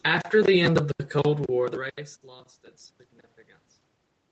After the end of the Cold War the race lost its significance.